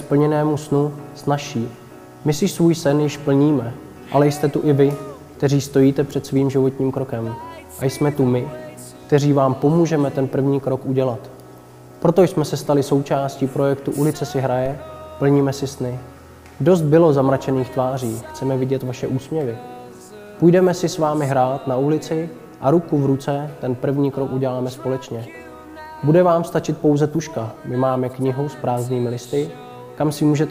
splněnému snu snažší. My si svůj sen již plníme, ale jste tu i vy, kteří stojíte před svým životním krokem. A jsme tu my, kteří vám pomůžeme ten první krok udělat. Proto jsme se stali součástí projektu Ulice si hraje, plníme si sny. Dost bylo zamračených tváří, chceme vidět vaše úsměvy. Půjdeme si s vámi hrát na ulici a ruku v ruce ten první krok uděláme společně. Bude vám stačit pouze tuška, my máme knihu s prázdnými listy, kam si můžete